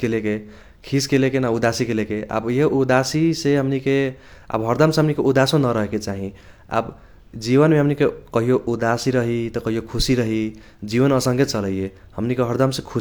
लेके खीसके लेके न उदासीके लेके । आब इहे उदासीसे हमनीके आब हरदमसे हमनीके उदासो न रहेके चाही । आब जीवनमे हमनीके कहियो उदासी रही त कहियो खुसी रही । जीवन असंके चलैये, हमनीके हरदमसे